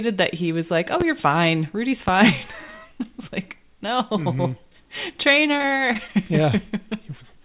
that he was like, "Oh, you're fine. Rudy's fine." I was like, "No." Mm-hmm trainer. yeah. It